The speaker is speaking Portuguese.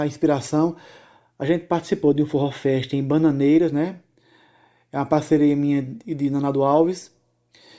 inspiração a gente participou de um Forró Fest em Bananeiras, né? É uma parceria minha e de Nanado Alves.